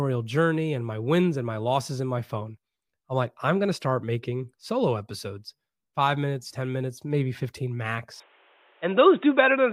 journey, and my wins and my losses in my phone. I'm like, I'm going to start making solo episodes, five minutes, 10 minutes, maybe 15 max. And those do better than